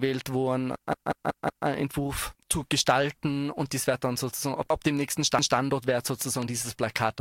worden, ein äh, Entwurf zu gestalten und das wird dann sozusagen, ab dem nächsten Standort wird sozusagen dieses Plakat